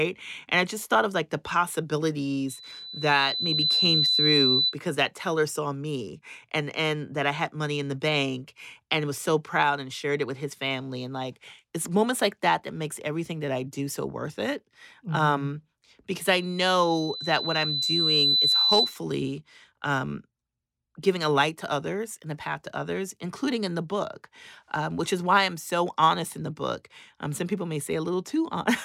And I just thought of like the possibilities that maybe came through because that teller saw me and and that I had money in the bank and was so proud and shared it with his family and like it's moments like that that makes everything that I do so worth it. Mm-hmm. Um because I know that what I'm doing is hopefully um, giving a light to others and a path to others, including in the book, um, which is why I'm so honest in the book. Um, some people may say a little too